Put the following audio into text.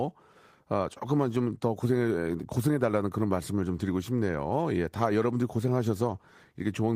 어, 조금만 좀 더 고생해, 고생해달라는 그런 말씀을 좀 드리고 싶네요. 예, 다 여러분들이 고생하셔서 이렇게 좋은